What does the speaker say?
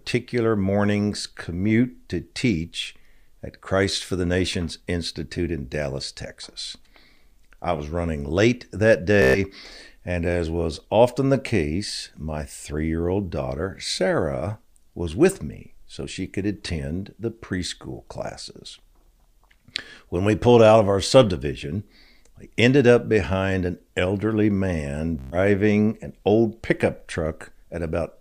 particular morning's commute to teach at Christ for the Nations Institute in Dallas, Texas. I was running late that day, and as was often the case, my three year old daughter, Sarah, was with me so she could attend the preschool classes. When we pulled out of our subdivision, ended up behind an elderly man driving an old pickup truck at about